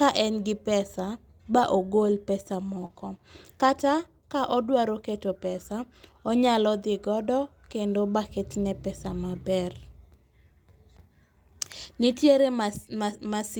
ka en gi pesa ma ogol pesa moko, kata ka odwaro keto pesa onyalo thigodo kendo baketne pesa maber. Nitiere masin